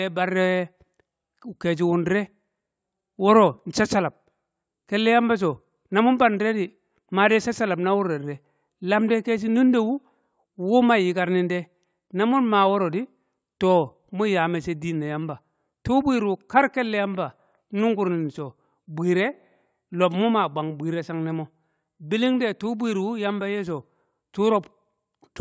barre keshi wur dire, woro nsassalab, kelle yamba so, na mun bandire di maa de sassasa lab na wurre dire, lamde keshi nunde wu, wu man yikar nin de. Na mum ma woro di, to mun ya mecce diin na yamba, tuu bwir wu kar kelle yamba nungur nin so bwiir e lob, mu ma, bwang bwiir a chang ne mo. Kiling de tuu, bwiir wu yam ba nye so tuuro